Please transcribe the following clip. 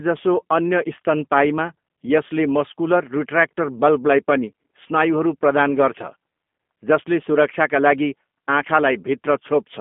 प्रायजसो अन्य स्तनपायीमा यसले मस्कुलर रिट्र्याक्टर बल्बलाई पनि स्नायुहरू प्रदान गर्छ, जसले सुरक्षाका लागि आँखालाई भित्र छोप्छ।